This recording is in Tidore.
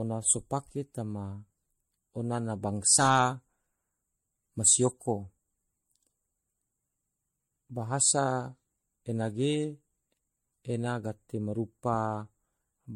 ona so pake tama ona na bangsa ma siyoko, bahasa enage ena gate ma rupa